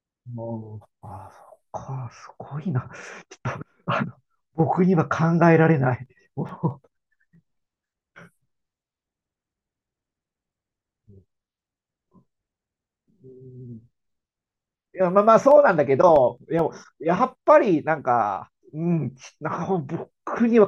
うん。あ、そっか、すごいな。ちょっと、あの、僕には考えられない。もううんいや、まあまあ、そうなんだけど、いや、やっぱり、なんか、うん、ちなんか僕には